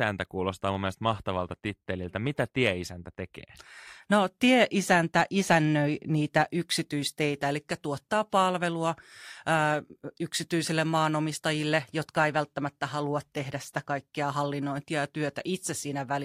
kuulostaa mun mielestä mahtavalta titteliltä. Mitä tieisäntä tekee? No tieisäntä isännöi niitä yksityisteitä, eli tuottaa palvelua ö, yksityisille maanomistajille, jotka ei välttämättä halua tehdä sitä kaikkea hallinnointia ja työtä itse siinä